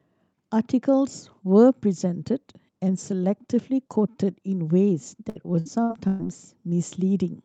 articles were presented and selectively quoted in ways that were sometimes misleading